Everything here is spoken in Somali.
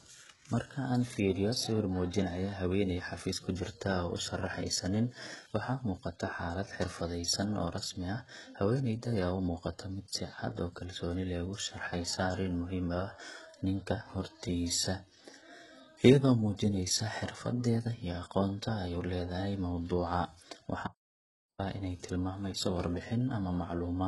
Marka aan fiiriyo sawir muujinaya haweeney xafiis ku jirta oo u sharxeysa nin, waxa muuqata xaalad xirfadaysan oo rasmi ah. Haweeneyda ayaa u muuqata mid si cad oo kalsooni leh ugu sharxaysa arrin muhiim ah ninka hortiisa, iyadoo muujineysa xirfaddeeda iyo aqoonta ay u leedahay mawduuca. Waxaa yaabaa inay tilmaamayso warbixin ama macluumaad